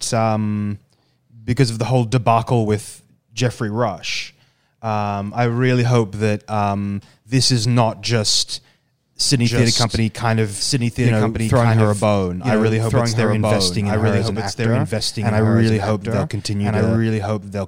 um, because of the whole debacle with Geoffrey Rush, um, I really hope that um, this is not just Sydney Theatre Company kind of you know throwing her a bone. I really hope it's they're investing in her as an actor, and I really hope they'll continue to